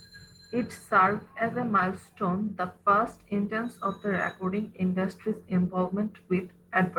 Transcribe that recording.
It served as a milestone-the first instance of the recording industry's involvement with